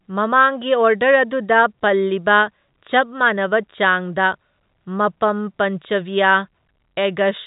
ꯃꯃꯥꯡꯒꯤ ꯑꯣꯔꯗꯔ ꯑꯗꯨꯗ ꯄꯟꯂꯤꯕ ꯆꯞ ꯃꯥꯟꯅꯕ ꯆꯥꯡꯗ ꯃꯄꯝ ꯄꯟꯆꯕꯤꯌ ꯑꯦꯒꯁ